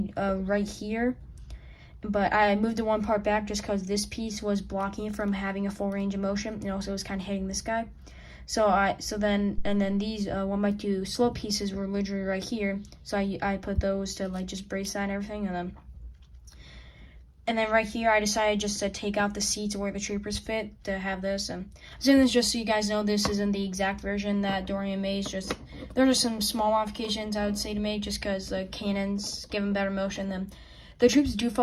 uh, right here, but I moved the one part back just because this piece was blocking from having a full range of motion, and also was kind of hitting this guy. So I so then and then these uh, one by two slope pieces were literally right here, so I I put those to like just brace that and everything, and then and then right here, I decided just to take out the seats where the troopers fit to have this. And so this, just so you guys know, this isn't the exact version that Dorian made. Just there are some small modifications I would say to make, just because the cannons give them better motion. Then the troops do fall